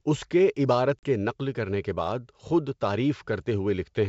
اس کے عبارت کے نقل کرنے کے بعد خود تعریف کرتے ہوئے لکھتے